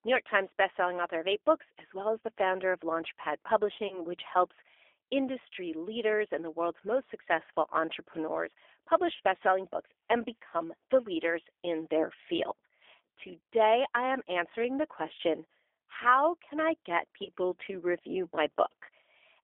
New York Times bestselling author of eight books, as well as the founder of Launchpad Publishing, which helps industry leaders and the world's most successful entrepreneurs publish best-selling books and become the leaders in their field. Today, I am answering the question, how can I get people to review my book?